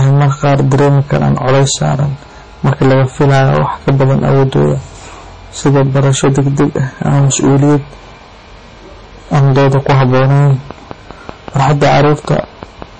waxay mararka qaar dareemi karaan culeys saaran marka laga filayo wax ka badan awooddooda, sida barasho degdeg ah ama mas’uuliyado aan da’dooda ku habboonayn. Farxadda carruurta